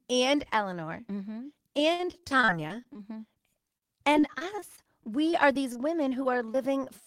and Eleanor mm-hmm. and Tanya mm-hmm. and us, we are these women who are living